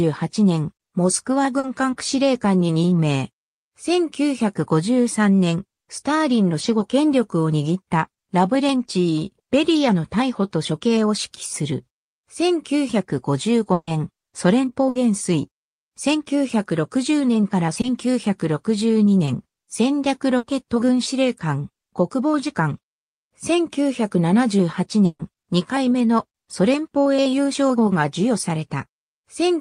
年、モスクワ軍管区司令官に任命。1953年、スターリンの死後権力を握ったラブレンチー、ベリアの逮捕と処刑を指揮する。1955年、ソ連邦元帥。1960年から1962年、戦略ロケット軍司令官、国防次官。1978年、2回目のソ連邦英雄称号が授与された。